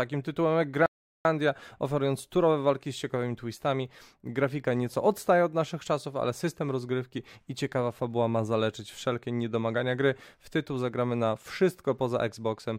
takim tytułem jak Grandia, oferując turowe walki z ciekawymi twistami. Grafika nieco odstaje od naszych czasów, ale system rozgrywki i ciekawa fabuła ma zaleczyć wszelkie niedomagania gry. W tytuł zagramy na wszystko poza Xboxem